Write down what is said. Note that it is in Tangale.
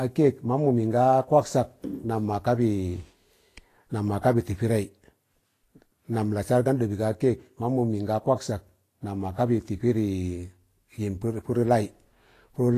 a cakẹ mammụ mịn ga kwaksak nam ma kabị tị pịdẹị nam laasar gaan dọbị ga cakẹ mammụmịn ga kwaksak nam ma kabị tị pịde, yịmb pụrụ laị pụrụ